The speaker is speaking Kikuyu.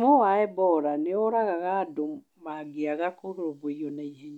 wa Ebola nĩ ũragaga andũ mangĩaga kũrũmbũiyo na ihenya